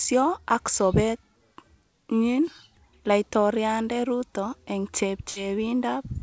ak sobet nyin laitoriande Ruto eng' chepchebindab